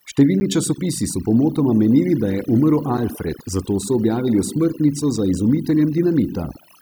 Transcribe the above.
Številni časopisi so pomotoma menili, da je umrl Alfred, zato so objavili osmrtnico za izumiteljem dinamita.